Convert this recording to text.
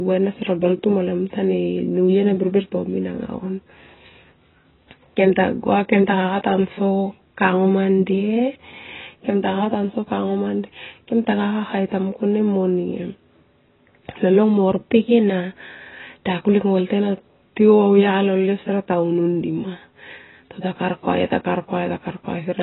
uve na steret robel tum meletan ne nuye ana birbir to men aunga on steret. Kem tagua kem ta haha tanso kangoman nde kemta haha tanso kengoman nde kem taga haha yota. Mungkone mo lolong mo rpek ena dakulik ngolte ana tiou auya lolio steret, ta unun di ma, tota karkua yo takarkuayota karkua yo steret